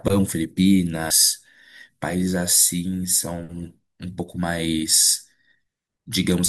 Japão, Filipinas, países assim são um pouco mais, digamos